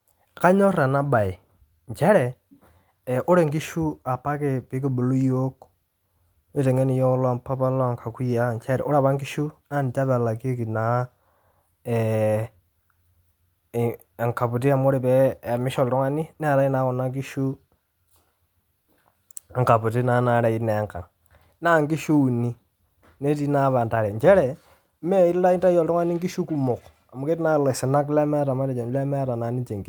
Kanyorr ena baye inchere ore inkishu apa piikibulu iyook, neitengen yook loo mpapa loo inkakuyaang' inchere ore apa inkishu naa ninche apa elakieki naa enkaputi amu ore pee eyemisho oltungani neatae naa kuna kishu enkaputi naa naarewi naa enkang, naa inkishu uni netii naa apa entare, inchere mee ilo intayu ltungani nkishu kumok amu ketii naa laisinak lemeeta naa ninche